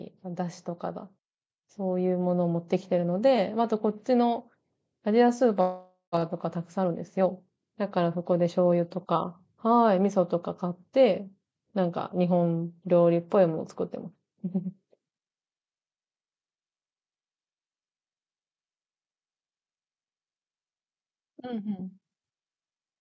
だしとかだそういうものを持ってきてるので、まああとこっちのアジアスーパーとかたくさんあるんですよ。だからそこで醤油とか、はい、味噌とか買って、なんか日本料理っぽいものを作ってます。うんうん。